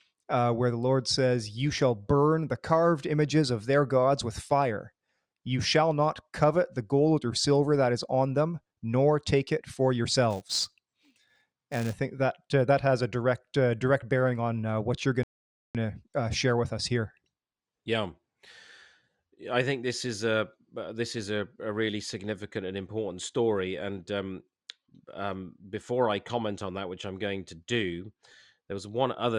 uh, where the Lord says, "You shall burn the carved images of their gods with fire. You shall not covet the gold or silver that is on them, nor take it for yourselves." And I think that uh, that has a direct direct bearing on what you're going to share with us here. Yeah. I think this is a uh, this is a, a really significant and important story. And um, um, before I comment on that, which I'm going to do, there was one other